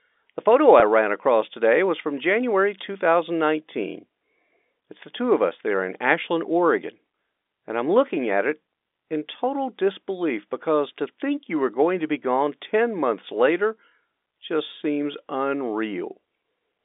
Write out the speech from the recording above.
The photo I ran across today was from January 2019. It's the two of us there in Ashland, Oregon, and I'm looking at it in total disbelief because to think you were going to be gone 10 months later just seems unreal.